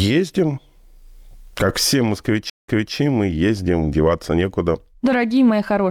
Ездим. Как все москвичи, мы ездим, деваться некуда. Дорогие мои хорошие,